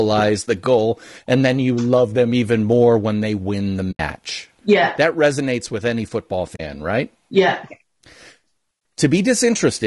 equalize the goal, and then you love them even more when they win the match. Yeah. That resonates with any football fan, right? Yeah. To be disinterested